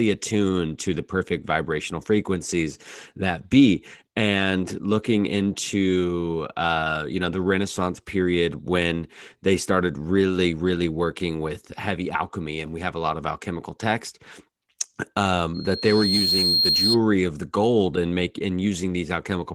attuned to the perfect vibrational frequencies that be and looking into uh, you know the renaissance period when they started really really working with heavy alchemy and we have a lot of alchemical text um, that they were using the jewelry of the gold and make and using these alchemical